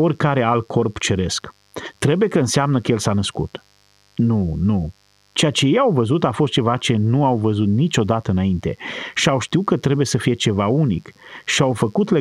oricare alt corp ceresc. Trebuie că înseamnă că el s-a născut. Nu, nu. Ceea ce ei au văzut a fost ceva ce nu au văzut niciodată înainte și au știut că trebuie să fie ceva unic și au făcut